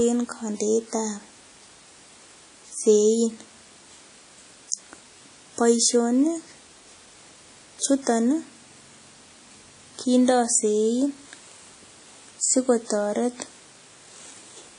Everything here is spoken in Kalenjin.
en kondeetab sein boisionik chuton kindoo sein sikotoret